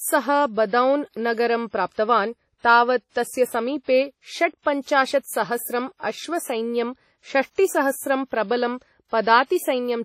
सः बदौन् नगरं प्राप्तवान्, तावत् तस्य समीपे षट्पञ्चाशत्सहस्रं अश्वसैन्यं, षष्टिसहस्रं प्रबलं पदातिसैन्यं